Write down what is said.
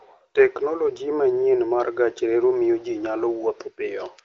Teknoloji manyien mar gach reru miyo ji nyalo wuotho piyo.